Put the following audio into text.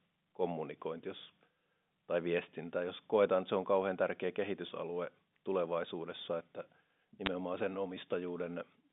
kommunikointi jos, tai viestintä, jos koetaan, että se on kauhean tärkeä kehitysalue tulevaisuudessa, että nimenomaan sen omistajuuden